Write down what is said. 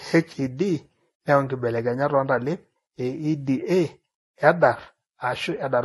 HED neyau inkibelekenyat oontalip eEDA, EDAR, ashu